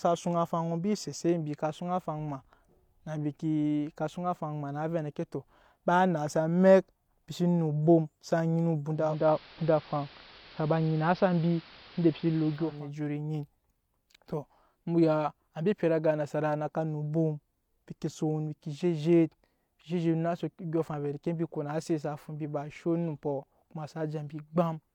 sa suŋ afaŋɔ embi set eset mbi ka suŋ afaŋ tɔ ba naase amɛk mbi se nu oŋgboŋ sa nyina obunda afaŋ sa ba nyinasa mbi inda. mbi se le odyɔŋ afaŋ ne ejut enyi to mu ya ambe epyet aŋga nasara naka lo bom bete mbi ke son ezhet ezhet mbi ezhet ezhet ne mbi odyɔŋ afaŋ konase odyɔŋ afaŋ sa ko na mbi ba sho onumpɔ kuma sa ja mbi egbam e